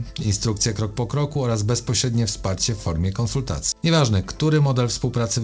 instrukcje krok po kroku oraz bezpośrednie wsparcie w formie konsultacji. Nieważne, który model współpracy